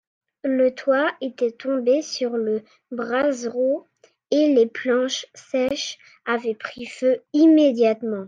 Le toit était tombé sur le brasero, et les planches sèches avaient pris feu immédiatement.